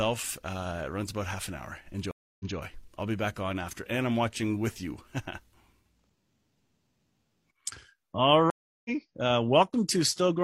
myself. Uh, it runs about half an hour. Enjoy. I'll be back on after, and I'm watching with you. All righty. Uh, welcome to Still